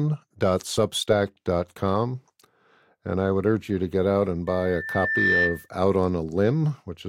andrewsullivan.substack.com. And I would urge you to get out and buy a copy of Out on a Limb, which